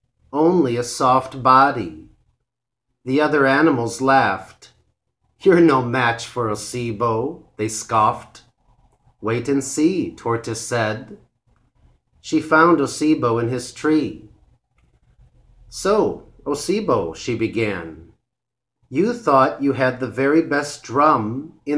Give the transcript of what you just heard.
only a soft body. The other animals laughed. You're no match for a they scoffed. Wait and see, Tortoise said. She found Osibo in his tree. So, Osibo, she began, you thought you had the very best drum in